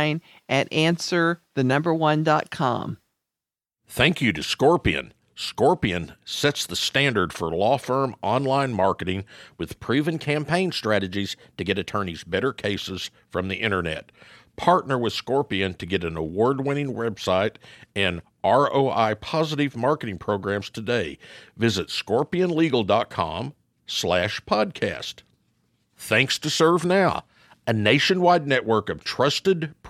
at Answer the Number onecom Thank you to Scorpion. Scorpion sets the standard for law firm online marketing with proven campaign strategies to get attorneys better cases from the internet. Partner with Scorpion to get an award winning website and ROI positive marketing programs today. Visit scorpionlegal.com slash podcast. Thanks to ServeNow a nationwide network of trusted